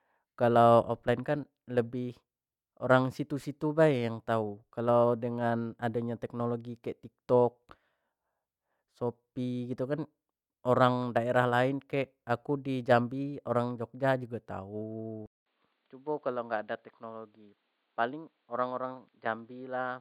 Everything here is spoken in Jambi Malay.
kalau offline kan lebih orang situs-situ baik yang tahu kalau dengan adanya teknologi kayak tik tok shopee gitu kan orang daerah lain kek aku di jambi orang jogja juga tahu coba kalau nggak ada teknologi paling orang-orang jambi